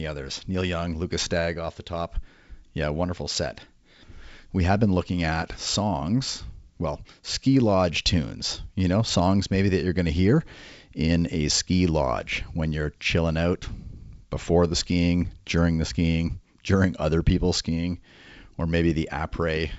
others. Neil Young, Lucas Stagg off the top. Yeah, wonderful set. We have been looking at songs, well, ski lodge tunes, you know, songs maybe that you're going to hear in a ski lodge when you're chilling out before the skiing, during the skiing, during other people skiing, or maybe the après